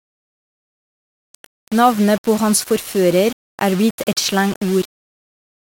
Navnet på hans forfører er blitt et slangord.